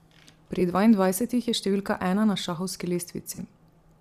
Pri dvaindvajsetih je številka ena na šahovski lestvici.